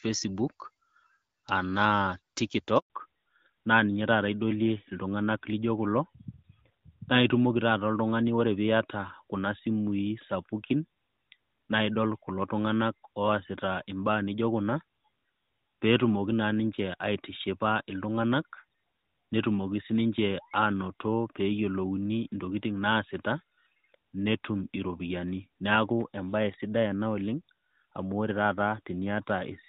fesbook anaa tikitok naa ninye tata idolie iltung'anak lijo kulo, naitumoki tata oltung'ani ore piiata kuna simui sapukin naaidol kulo tung'anak oasita imbaa nijo kuna peetumoki naa ninche aitishipa iltung'anak netumoki sininche anoto peeyiolouni intokitin naasita netum iropiyani. Neaku embaye sidai ena oleng' amu ore taata tiniata